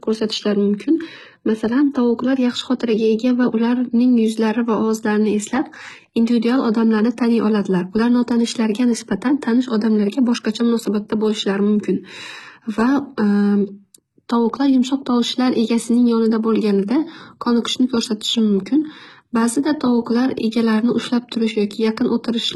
ko'rsatishlari mumkin. Masalan tovuqlar yaxshi xotiraga ega va ularning yuzlari va ovozlarini eslab individual odamlarni taniy oladilar. Ular notanishlarga nisbatan tanish odamlarga boshqacha munosabatda bo'lishlari mumkin. Va tovuqlar yumshoq tovushlar egasining yonida bo'lganida qoniqishni ko'rsatishi mumkin. Bazida tovuqlar egalarini ushlab turish yoki yaqin